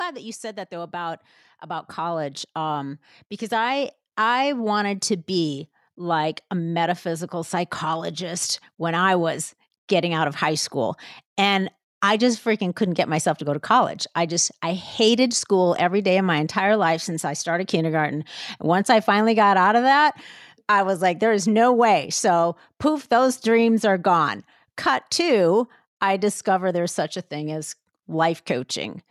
glad that you said that though about about college um because i i wanted to be like a metaphysical psychologist when i was getting out of high school and I just freaking couldn't get myself to go to college. I just, I hated school every day of my entire life since I started kindergarten. And once I finally got out of that, I was like, there is no way. So, poof, those dreams are gone. Cut two, I discover there's such a thing as life coaching.